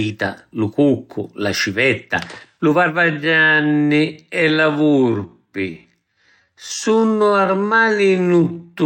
lu cuccu, la civetta, lu varvajanni e la vurpi. Sunnu armali